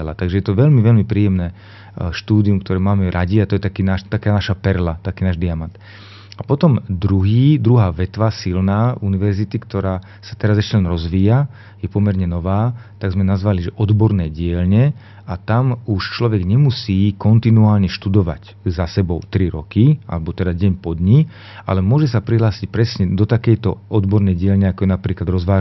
Takže je to veľmi, veľmi príjemné e, štúdium, ktoré máme radi a to je taký náš, taká naša perla, taký náš diamant. A potom druhý, druhá vetva silná univerzity, ktorá sa teraz ešte len rozvíja, je pomerne nová, tak sme nazvali, že odborné dielne a tam už človek nemusí kontinuálne študovať za sebou 3 roky, alebo teda deň po dni, ale môže sa prihlásiť presne do takejto odbornej dielne, ako je napríklad rozvážne